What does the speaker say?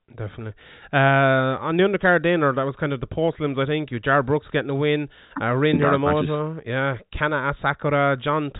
definitely. Uh, on the undercard dinner, that was kind of the slims. I think. You Jar Brooks getting a win, uh, Rin yeah, Kana Asakura, John